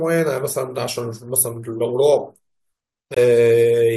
معينه مثلا عشان مثلا لو رعب آه